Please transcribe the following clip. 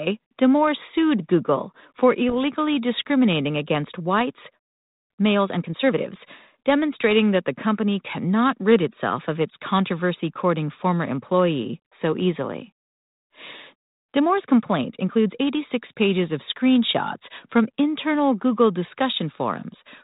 Damore sued Google for illegally discriminating against whites, males, and conservatives demonstrating that the company cannot rid itself of its controversy courting former employee so easily. Damore's complaint includes 86 pages of screenshots from internal Google discussion forums